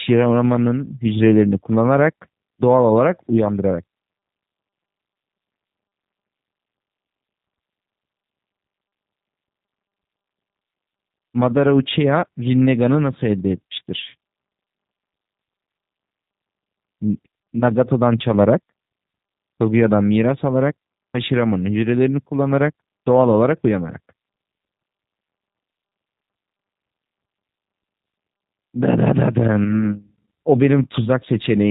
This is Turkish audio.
Hashirama'nın hücrelerini kullanarak, doğal olarak uyandırarak. Madara Uchiha Rinnegan'ı nasıl elde etmiştir? N- Nagato'dan çalarak, Kaguya'dan miras alarak, Hashirama'nın hücrelerini kullanarak, doğal olarak uyanarak. Da da da dın. O benim tuzak seçeneğimdi.